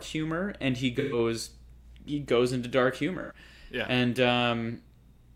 humor and he goes he goes into dark humor. Yeah. And um,